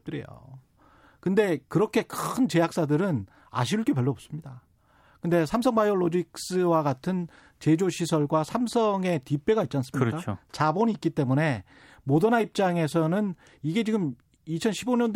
기업들이에요. 근데 그렇게 큰 제약사들은 아쉬울 게 별로 없습니다. 근데 삼성바이오로직스와 같은 제조 시설과 삼성의 뒷배가 있지 않습니까? 그렇죠. 자본이 있기 때문에 모더나 입장에서는 이게 지금 2015년도에